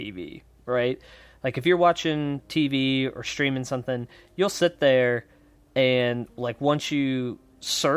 TV, right? Like if you're watching TV or streaming something, you'll sit there and like once you surf